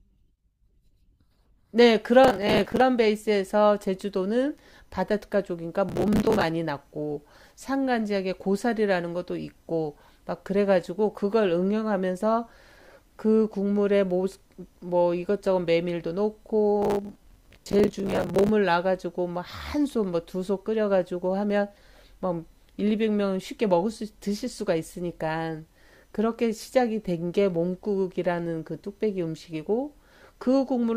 네, 그런, 네, 그런 베이스에서 제주도는 바닷가족인가 몸도 많이 났고 산간 지역에 고사리라는 것도 있고 막 그래가지고 그걸 응용하면서 그 국물에 뭐, 뭐 이것저것 메밀도 넣고 제일 중요한 몸을 놔가지고 뭐 한 솥, 뭐 두 솥 끓여가지고 하면 뭐 1, 200명은 쉽게 먹을 수 드실 수가 있으니까 그렇게 시작이 된 게 몸국이라는 그 뚝배기 음식이고 그 국물로